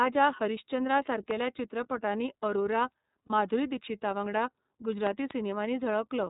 राजा हरिश्चंद्रा सारकेल्या चित्रपटांनी अरोरा, माधुरी दिक्षीतावांगडा गुजराती सिनेमांनी झळकलो.